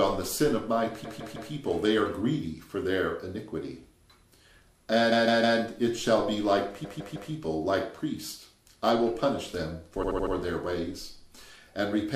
on the sin of my people. They are greedy for their iniquity. And it shall be like people, like priests. I will punish them for their ways and repay